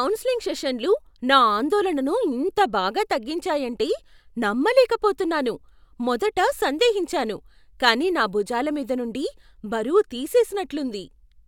Counselling సెషన్లు నా ఆందోళనను ఇంత బాగా తగ్గించాయంటే నమ్మలేకపోతున్నాను. మొదట సందేహించాను, కానీ నా భుజాల మీది నుండి బరువు తీసేసినట్లుంది.